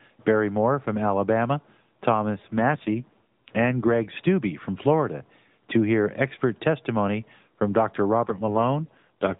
Barry Moore from Alabama, Thomas Massie, and Greg Steube from Florida to hear expert testimony from Dr. Robert Malone, Dr.